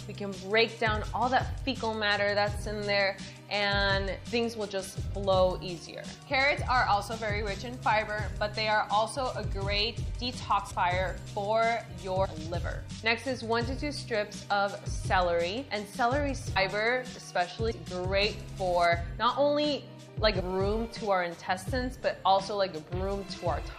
we can break down all that fecal matter that's in there and things will just flow easier. Carrots are also very rich in fiber, but they are also a great detoxifier for your liver. Next is one to two strips of celery, and celery's fiber especially great for not only like a broom to our intestines, but also like a broom to our